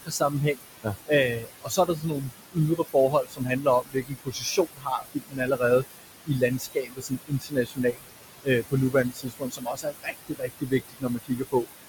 Oscar-sammenhæng. Ja. Øh, og så er der sådan nogle ydre forhold, som handler om, hvilken position har filmen allerede i landskabet sådan internationalt øh, på nuværende tidspunkt, som også er rigtig, rigtig vigtigt, når man kigger på,